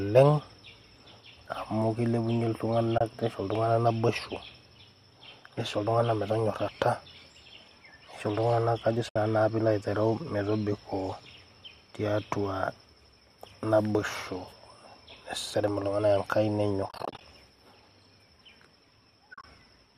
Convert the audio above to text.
oleng amu keilepunyie iltung`anak neisho iltung`anak naboisho, neisho iltung`anak metonyorata, neisho iltung`anak ajo naa nanu pee ilo aitereu metobiko tiatua naboisho. Neserem iltung`anak enkai nenyorru.